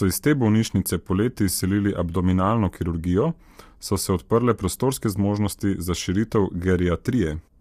so iz te bolnišnice poleti izselili abdominalno kirurgijo, so se odprle prostorske zmožnosti za širitev geriatrije.